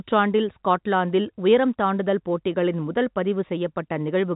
நூற்றாண்டில் ஸ்காட்லாந்தில் உயரம் தாண்டுதல் போட்டிகளின் முதல் பதிவு செய்யப்பட்ட நிகழ்வுகள்